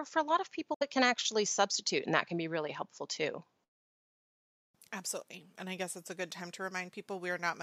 for a lot of people, it can actually substitute, and that can be really helpful too. Absolutely. And I guess it's a good time to remind people we are not